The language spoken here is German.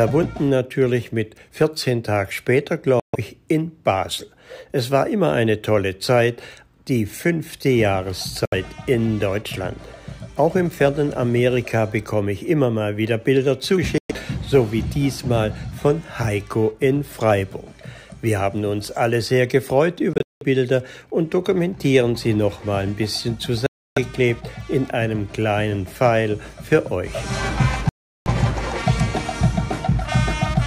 verbunden natürlich mit 14 Tagen später, glaube ich, in Basel. Es war immer eine tolle Zeit, die fünfte Jahreszeit in Deutschland. Auch im fernen Amerika bekomme ich immer mal wieder Bilder zugeschickt, so wie diesmal von Heiko in Freiburg. Wir haben uns alle sehr gefreut über die Bilder und dokumentieren sie nochmal ein bisschen zusammengeklebt in einem kleinen Pfeil für euch.